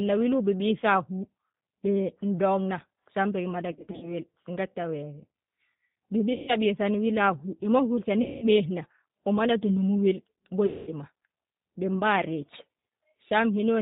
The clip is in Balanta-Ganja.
walla wili bibiiŧa a hú bindoŋna sam bimada gitini wil ngette wee wi. Bibiiŧabiiŧani wili a hú, wi ma húri yaa ndi bimeesna, wi ma ti númi wil bojidi ma. Bii baa riij, san hínooni